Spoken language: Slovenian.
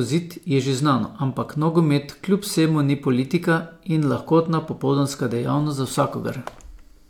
zid, je že znano, ampak nogomet kljub vsemu ni politika in lahkotna popoldanska dejavnost za vsakogar.